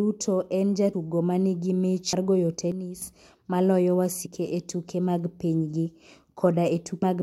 Cheruto en jatugo ma nigi mich mar goyo tenis ma loyo wasike e tuke mag pinygi koda e tuke mag